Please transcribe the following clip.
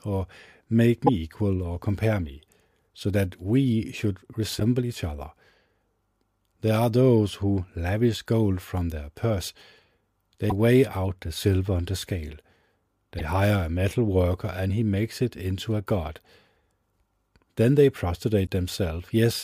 or make me equal, or compare me, so that we should resemble each other? There are those who lavish gold from their purse. They weigh out the silver on the scale. They hire a metal worker and he makes it into a god. Then they prostrate themselves. Yes,